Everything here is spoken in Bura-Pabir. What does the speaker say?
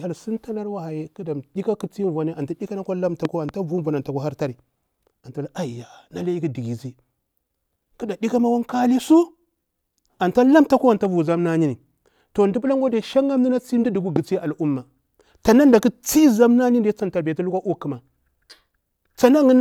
hyel sintalari wahayi antu hyel sintalari wahayi ghaza ɗika khavuni takwa lamta ku antu tavu vuni takwa hartari antu tsapita aiya lalle iki dikizi ghaza ɗikama akwa kalisu antu ta lamta ku antu ta vu zannani, toh mda pila sham mda tsi mda duku ta tsi al- umma tana yinda na tsi zamnanni tsanta betu lukwa u, tsana yinni